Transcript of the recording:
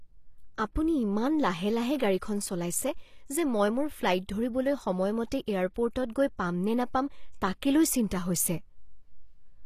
আপুনি ইমান লাহে লাহে গাড়ীখন চলাইছে যে মই মোৰ ফ্লাইট ধৰিবলৈ সময়মতে এয়াৰপোৰ্টত গৈ পাম নে নাপাম তাকে লৈ চিন্তা হৈছে।